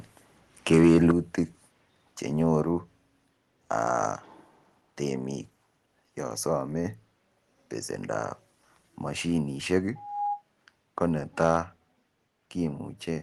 kewelutik chenyoru temik yo some besendap mashinishek ko netai kimuche